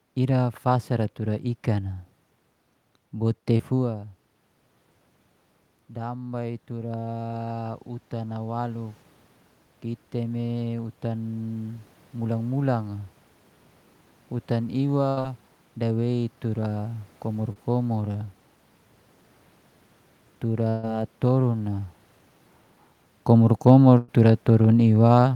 ira fasa tura ika a. Bot teifua, damba tura utan a waluk, kiti me utan ulang-ulang a, utan iwa dawei tura komor-komor ra, tura torung a, komor-komor ra tura torun iwa